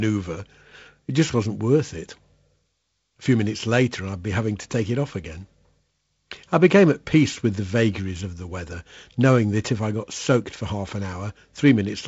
manoeuvre. It just wasn't worth it. A few minutes later, I'd be having to take it off again. I became at peace with the vagaries of the weather, knowing that if I got soaked for half an hour, three minutes